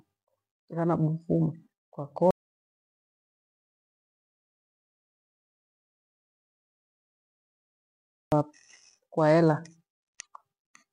ghana bufuma kwakora, kwaela